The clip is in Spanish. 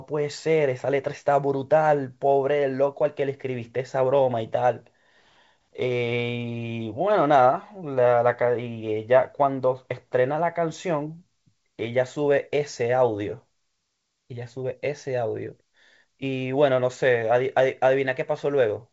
puede ser, esa letra está brutal, pobre el loco al que le escribiste esa broma y tal. Eh, y bueno, nada, la, la ca- y ella cuando estrena la canción, ella sube ese audio, ella sube ese audio. Y bueno, no sé, adi- adi- adivina qué pasó luego.